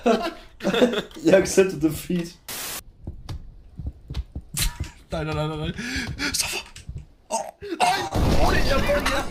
jeg accepted defeat. nej, nej, nej, nej. Stop. Oh. Oh.